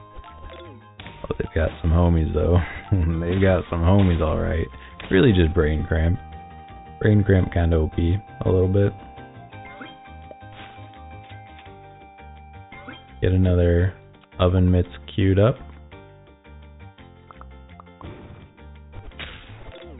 Oh, they've got some homies though. they've got some homies alright. Really just Brain Cramp. Brain Cramp kind of OP a little bit. Get another oven mitts queued up.